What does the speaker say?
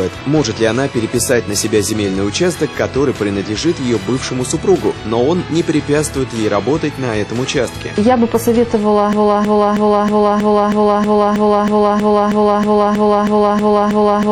может ли она переписать на себя земельный участок, который принадлежит ее бывшему супругу, но он не препятствует ей работать на этом участке. Я бы посоветовала